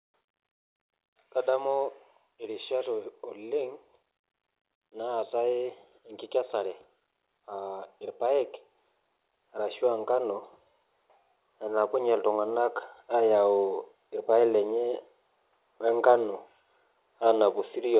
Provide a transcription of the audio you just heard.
Kadamu irishat oleng' naatae enkikesare aa irpaek ashu nkanoi naarem ltung'anak ayau irpaek lenye onkano anapu cereals,